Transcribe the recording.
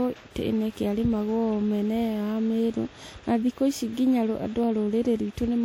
tene kĩrĩmagwo o mĩena ĩyo ya Meru, na thikũ ici nginya andũ a rũrĩrĩ rwitũ nĩ